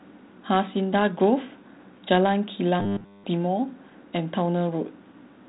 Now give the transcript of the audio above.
Hacienda Grove Jalan Kilang Timor and Towner Road